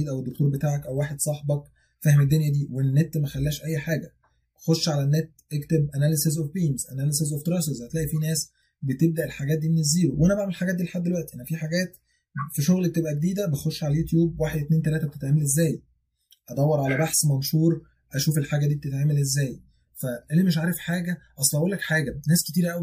او الدكتور بتاعك او واحد صاحبك فاهم الدنيا دي والنت ما خلاش اي حاجه خش على النت اكتب اناليسيز اوف بيمز اناليسيز اوف تراسز هتلاقي في ناس بتبدا الحاجات دي من الزيرو وانا بعمل الحاجات دي لحد دلوقتي انا في حاجات في شغل بتبقى جديده بخش على اليوتيوب واحد اتنين تلاته بتتعمل ازاي ادور على بحث منشور اشوف الحاجه دي بتتعمل ازاي فاللي مش عارف حاجه اصل اقول لك حاجه ناس كتير قوي